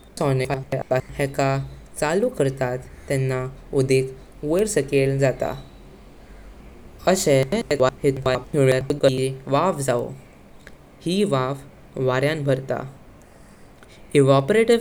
कि तेजीं वाफ जावु। ही वाफ वाऱ्यां भरता। एवापोरेटिव